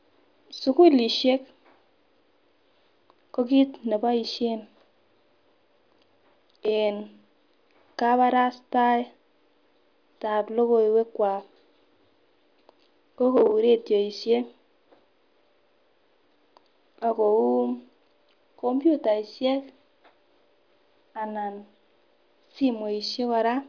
Sukulishek ko kit neboishen en kabarastaet lokoiwek kwak ko kou radioishek ak kou komputaihek anan somoishek kora